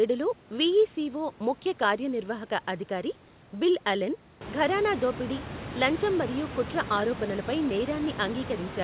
ఏడులో, విఈసిఓ ముఖ్య కార్యనిర్వాహక అధికారి బిల్ అలెన్, ఘరానా దోపిడీ, లంచం మరియు కుట్ర ఆరోపణలపై నేరాన్ని అంగీకరించాడు.